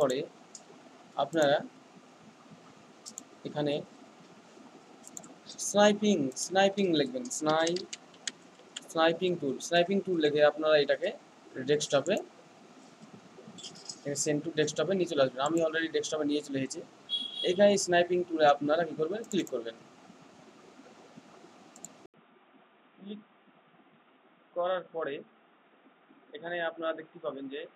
পরে আপনারা এখানে স্নাইপিং স্নাইপিং লিখবেন স্নাই স্নাইপিং টুল স্নাইপিং টুল লেগে আপনারা এটাকে ডেস্কটপে সেন্ড টু ডেস্কটপে নিয়ে চলে আসবেন আমি অলরেডি ডেস্কটপে নিয়ে চলে এসেছি এখানে স্নাইপিং টুলে আপনারা কী করবেন ক্লিক করবেন ক্লিক করার পরে এখানে আপনারা দেখতে পাবেন যে